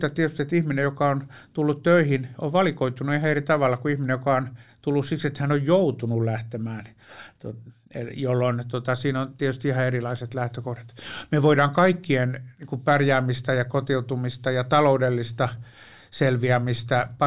tietysti, että ihminen, joka on tullut töihin, on valikoitunut ihan eri tavalla kuin ihminen, joka on tullut siksi, että hän on joutunut lähtemään, jolloin tota, siinä on tietysti ihan erilaiset lähtökohdat. Me voidaan kaikkien niin pärjäämistä ja kotiutumista ja taloudellista selviämistä